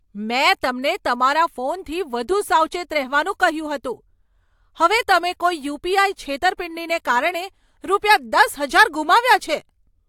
મેં તમને તમારા ફોનથી વધુ સાવચેત રહેવાનું કહ્યું હતું. હવે તમે કોઈ યુ.પી.આઈ. છેતરપિંડીને કારણે રૂપિયા દસ હજાર ગુમાવ્યા છે.